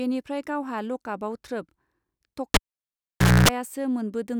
बेनिफ्राय गावहा लकापआव थ्रोब! टखा बिफायासो मोनबोदोंदा.